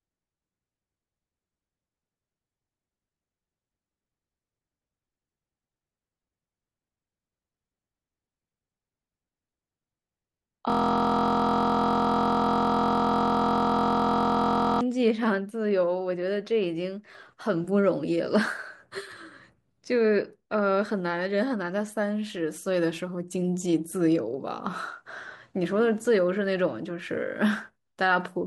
济上自由，我觉得这已经很不容易了，就呃很难，人很难在三十岁的时候经济自由吧？你说的自由是那种就是 大家普